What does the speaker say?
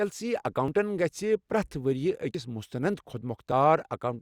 L C اکاونٛٹسن گژھ پرٛٮ۪تھ ؤری أکس مستند خۄد مۄختار اکاوٹنٛٹ